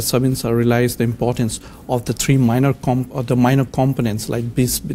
Sabinsa realized the importance of the three minor or uh, the minor components like bis, uh,